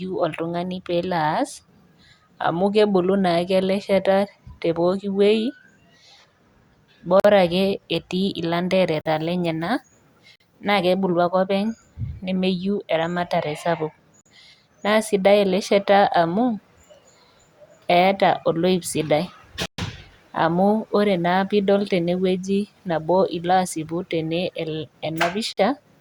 oltung'ani peelo aas amu kebulu naake ele shata te pooki wuei bora ake etii ilanterera lenyena naa kebulu ake openy nemeyu eramatare sapuk naa sidai ele shata amu eeta oloip sidai amu ore naa piidol tenewueiji nabo ilo asipu tene el ena pisha